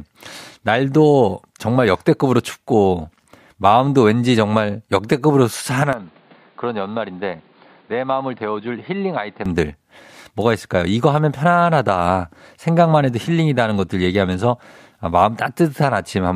날도 정말 역대급으로 춥고, 마음도 왠지 정말 역대급으로 수산한 그런 연말인데, 내 마음을 데워줄 힐링 아이템들. 뭐가 있을까요? 이거 하면 편안하다. 생각만 해도 힐링이다는 것들 얘기하면서 아, 마음 따뜻한 아침 한번